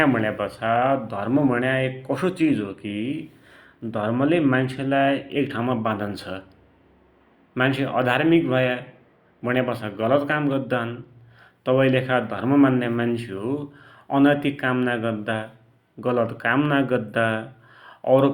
भुण्यापाछा धर्म भुण्या एक कसो चिज हो कि धर्मले मान्सलाइ एक ठाउँमा वाधन्छ । मान्सी अधार्मीक भया भुण्यापाछा गलत काम गद्दान, तवैकिलेखा धर्म मान्या मान्सु अनैतिक काम नाइ गद्दा, गलत काम नाइ गद्दा,